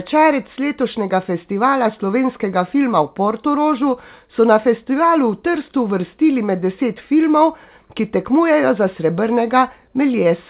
celovečerec letošnjega Festivala slovenskega filma v Portorožu so na festivalu v Trstu uvrstili med deset filmov, ki tekmujejo za srebrnega meliesa.